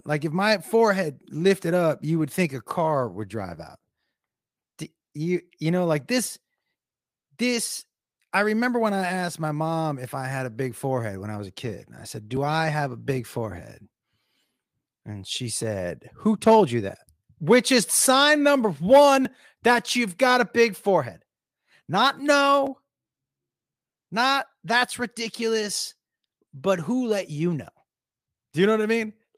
Like if my forehead lifted up, you would think a car would drive out. You you know like this this I remember when I asked my mom if I had a big forehead when I was a kid. I said, "Do I have a big forehead?" And she said, "Who told you that?" Which is sign number 1 that you've got a big forehead. Not no. Not that's ridiculous, but who let you know? Do you know what I mean?